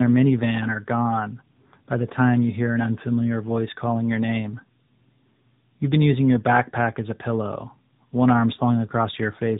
their minivan are gone, by the time you hear an unfamiliar voice calling your name. You've been using your backpack as a pillow, one arm slung across your face